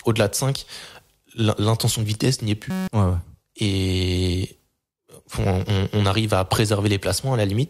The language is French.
au-delà de 5 l'intention de vitesse n'y est plus ouais, ouais. et on, arrive à préserver les placements à la limite,